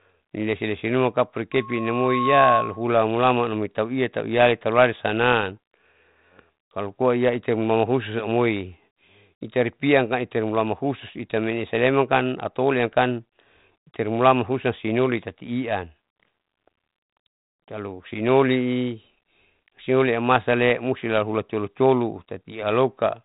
ilesi lesinuma kapurikepinamoi yaa hula mulaman tauia tauiali taulali sanam, kalo koa iaitamulaman husus amoi itaripiakan itari mulaman husus itame salemankan ataoli amkan termulaman husa sinoli tati ian kalu sinolii sinoli amasale musti lahuran colucolu tati ialoka